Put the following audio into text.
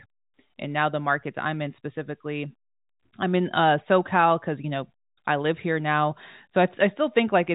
And now the markets I'm in specifically, I'm in uh, SoCal because, you know, I live here now. So I, I still think like